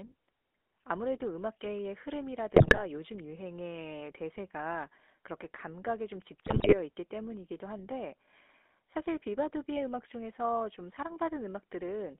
아무래도 음악계의 흐름이라든가 요즘 유행의 대세가 그렇게 감각에 좀 집중되어 있기 때문이기도 한데 사실 비바두비의 음악 중에서 좀 사랑받은 음악들은